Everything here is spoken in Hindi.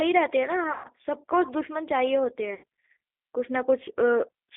रहते हैं ना हाँ सबको दुश्मन चाहिए होते हैं कुछ ना कुछ अ,